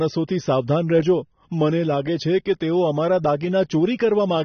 માણસોથી સાવધાન રહેજો. મને લાગે છે કે તેઓ અમારા દાગીના ચોરી કરવા માગે